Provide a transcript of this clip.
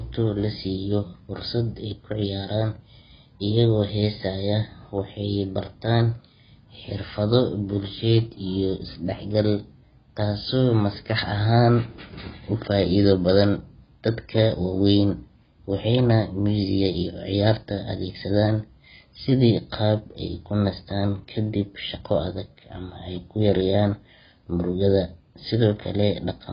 la siiyo fursad ay ku ciyaaraan iyagoo heesaya, waxay bartaan xirfado bulsheed iyo isdhexgal, taasoo maskax ahaan u faa’iido badan. Dadka waaweynna waxay muusigga iyo ciyaarta u adeegsadaan sidii qaab ay ku nastaan kadib shaqo adag ama ay ku yareeyaan murugada. Sidoo kale, dhaqamo